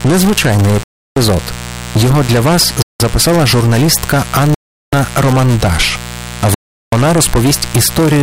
незвичайний епізод. Його для вас записала журналістка Анна Романдаш. Вона розповість історію